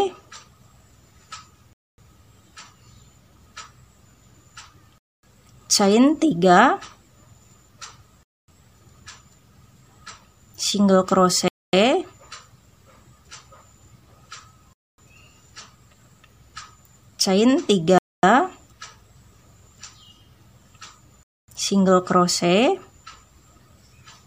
chain 3 single crochet chain 3 single crochet